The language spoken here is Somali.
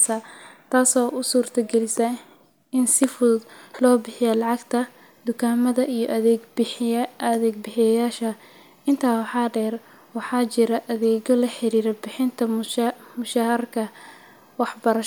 taasoo u suurta gelisa in si fudud loo bixiyo lacagaha dukaamada iyo adeeg bixiyeyaasha. Intaa waxaa dheer, waxaa jira adeegyo la xiriira bixinta mushaharka, waxbarashada,